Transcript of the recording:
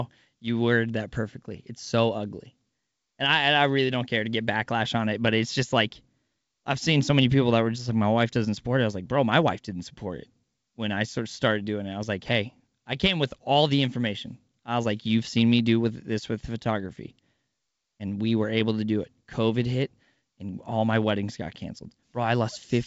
you worded that perfectly. It's so ugly. And I and I really don't care to get backlash on it, but it's just like I've seen so many people that were just like, My wife doesn't support it. I was like, bro, my wife didn't support it when I sort of started doing it. I was like, hey, I came with all the information. I was like, you've seen me do with this with photography. And we were able to do it. COVID hit and all my weddings got canceled. Bro, I lost 50